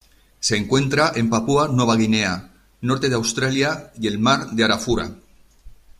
Se encuentra en Papúa Nueva Guinea norte de Australia y el Mar de Arafura.